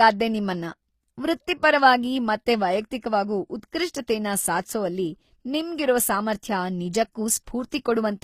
ನಿಮ್ಮನ್ನ! ವೃತ್ತಿಪರವಾಗಿ ಮತ್ತೆ ವೈಯಕ್ತಿಕವಾಗೂ ಉತ್ಕೃಷ್ಟತೆನ ಸಾಧ್ಸೋವಲ್ಲಿ ನಿಮ್ಗಿರೋ ಸಾಮರ್ಥ್ಯ ನಿಜಕ್ಕೂ ಸ್ಫೂರ್ತಿ ಕೊಡೋಂಥದ್ದು.